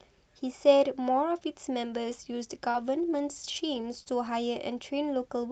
he said more of its members used government to hire and train local